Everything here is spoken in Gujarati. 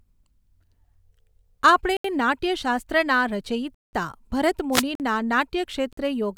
આપણે નાટ્યશાસ્ત્રના રચયિતા ભરતમુનિના નાટ્યક્ષેત્રે